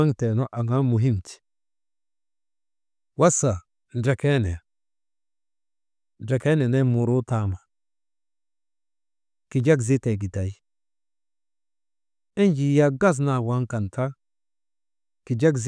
maŋtee nu aŋaa muhim ti wasa ndrekee ne ndrekee nenen muruu taama, kijak zitee giday enjii yak gas naa waŋ kan ta, kijak